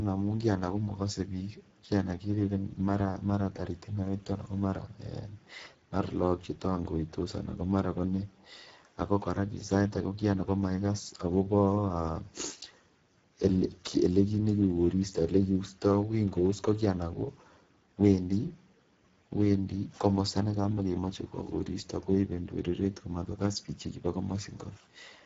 amun mogose biik, kii anan kelelen mara toritik anan ko mara ko logok chetong'oitos anan ko mara konee, ako kora kii anan komakigas akobo elekiit nekiu koristo, olekiusto, ko kii kous ko wendii komosto nekamakemoche kwo koristo koibe ndureret kogas bii chebo komosiningo,